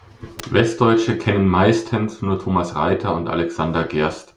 Westdeutsche kennen meistens nur Thomas Reiter und Alexander Gerst.